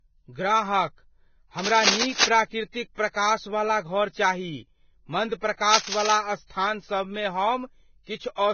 ग्राहकः "हमरा नीक प्राकृतिक प्रकाशवला घर चाही, मन्द प्रकाशवला स्थानसभमे हम किछु